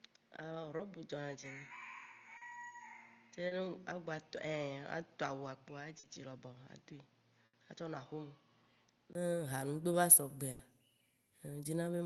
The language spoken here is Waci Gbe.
robe dzɔna dzi nem, ce atɔ awua kpɔ adzidzi lɔbɔɔɔ adoe atsɔ nɔ aƒeme. Ne ha nugbe va sɔ gbea, ŋdzi na be